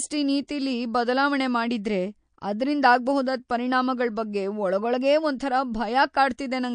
ನೀತಿಲಿ ಬದ್ಲಾವಣೆ ಮಾಡಿದ್ರೆ ಅದ್ರಿಂದಾಗ್ಬಹುದಾದ್ ಪರಿಣಾಮಗಳ್ ಬಗ್ಗೆ ಒಳಗೊಳಗೇ ಒಂಥರಾ ಭಯ ಕಾಡ್ತಿದೆ